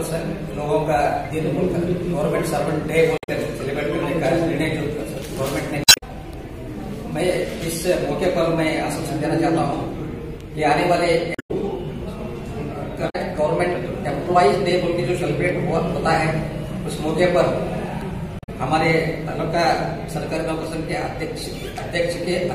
नौकर लोगों का दिन बोलकर गवर्नमेंट सर्वेंट डे बोलकर सेलिब्रेट करने का निर्णय जो गवर्नमेंट ने मैं इस मौके पर मैं आश्वासन देना चाहता हूँ कि आने वाले गवर्नमेंट एम्प्लॉज डे बोल के जो सेलिब्रेट होता है उस मौके पर हमारे तालुका सरकारी संघ के अध्यक्ष अध्यक्ष के